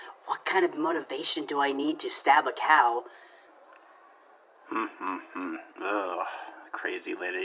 What kind of motivation do I need to stab a cow? Hmm, hmm, hmm. Ugh crazy lady.